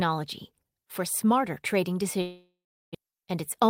technology for smarter trading decisions. And it's